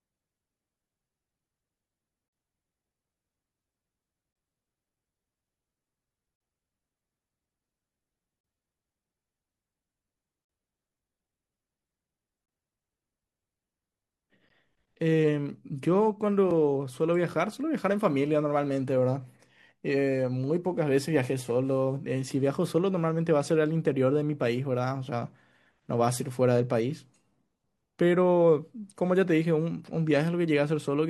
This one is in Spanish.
Em, yo cuando suelo viajar, suelo viajar en familia normalmente, ¿verdad? Eh, muy pocas veces viajé solo. Eh, si viajo solo, normalmente va a ser al interior de mi país, ¿verdad? O sea, no va a ser fuera del país. Pero, como ya te dije, un, un viaje es lo que llegué a hacer solo